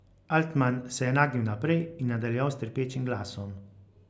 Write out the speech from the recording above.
Altman se je nagnil naprej in nadaljeval s trpečim glasom.